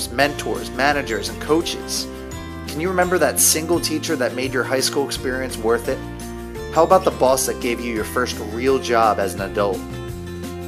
mentors, managers, and coaches? Can you remember that single teacher that made your high school experience worth it? How about the boss that gave you your first real job as an adult?